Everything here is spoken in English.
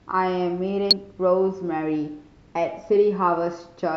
I am meeting Rosemarie at City Harvest Church